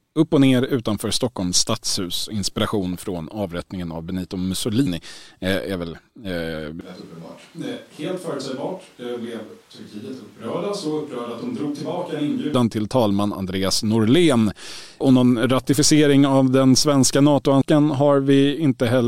upp och ner utanför Stockholms stadshus. Inspiration från avrättningen av Benito Mussolini eh, är väl eh, rätt uppenbart. Eh, helt förutsägbart eh, blev Turkiet upprörda. Så upprörda att de drog tillbaka en inbjudan till talman Andreas Norlén. Och någon ratificering av den svenska NATO-ansökan har vi inte heller